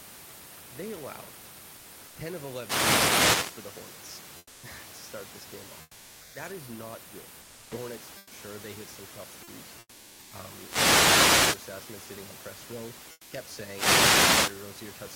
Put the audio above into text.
they allowed 10 of 11 shooting for the Hornets to start this game off. That is not good. The Hornets, sure, they hit some tough threes. Um, myself and Louis Zatzman sitting on press row kept saying every time Terry Rozier touched